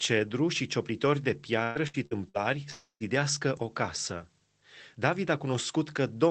cedru și cioplitori de piatră și tâmplari zidească o casă. David a cunoscut că